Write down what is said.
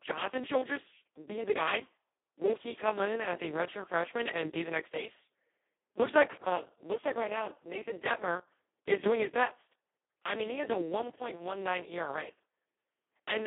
Jonathan Childress be the guy? Will he come in as a redshirt freshman and be the next ace? Looks like uh, looks like right now Nathan Dettmer is doing his best. I mean, he has a 1.19 ERA. And